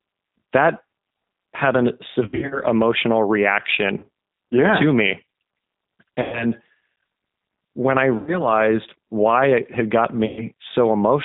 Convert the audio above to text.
that had a severe emotional reaction yeah. to me. And when I realized why it had got me so emotional